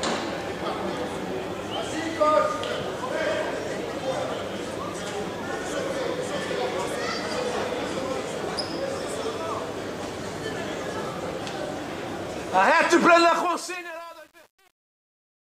A reto consigna plena considerado adversário, árbitro!